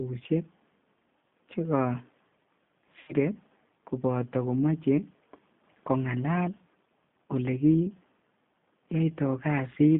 kitabushek chekosire koboto komoche kongalal olekiyoito kasit